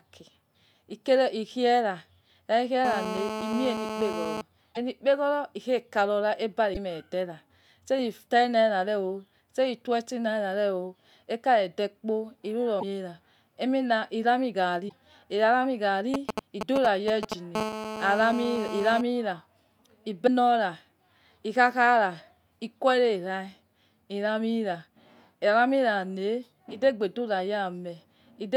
aki ikere ikhaina ikha khaira le imie le ekpeghoro aile ekpeghoro ighe kari ra aibaghime de ra. Sai ten nairo re, sai tio enty naira re akare dekpo iru kiomie ra emima irami ghani ikho rami gari idura ye engine ira mira aigelo ra, ikha kha ra ikhue rai irauni ra ikha ra mile idegbe khuli aima lilto khai ya ame